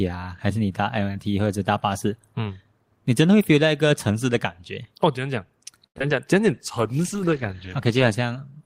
啊，还是你搭 m n t 或者搭巴士，嗯，你真的会 feel 到一个城市的感觉。哦，讲讲讲讲讲讲城市的感觉。OK，就好像